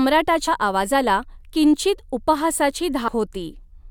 सम्राटाच्या आवाजाला किंचित उपहासाची धार होती.